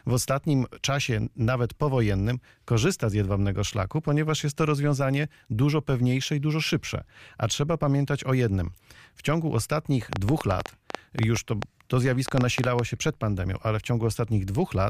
w ostatnim czasie, nawet powojennym, korzysta z jedwabnego szlaku, ponieważ jest to rozwiązanie dużo pewniejsze i dużo szybsze. A trzeba pamiętać o jednym. W ciągu ostatnich dwóch lat, już to to zjawisko nasilało się przed pandemią, ale w ciągu ostatnich dwóch lat